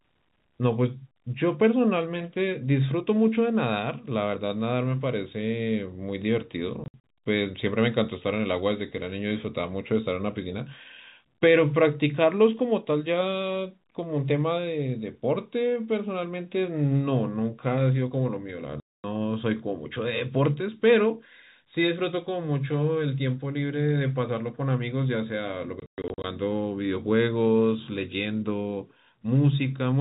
No, pues yo personalmente disfruto mucho de nadar. La verdad, nadar me parece muy divertido. Pues siempre me encantó estar en el agua desde que era niño, disfrutaba mucho de estar en la piscina. Pero practicarlos como tal ya como un tema de deporte, personalmente no, nunca ha sido como lo mío, la verdad no soy como mucho de deportes, pero sí disfruto como mucho el tiempo libre de pasarlo con amigos, ya sea lo que te digo, jugando videojuegos, leyendo, música,